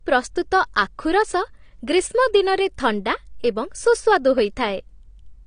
ପ୍ରସ୍ତୁତ ଆଖୁ ରସ ଗ୍ରୀଷ୍ମ ଦିନରେ ଥଣ୍ଡା ଏବଂ ସୁସ୍ୱାଦୁ ହୋଇଥାଏ।